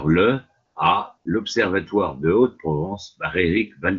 le à l'Observatoire de Haute-Provence par Eric